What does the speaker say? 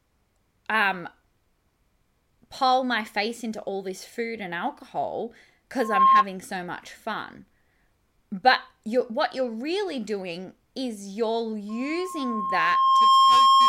um pile my face into all this food and alcohol because I'm having so much fun. But you what you're really doing is you're using that to take you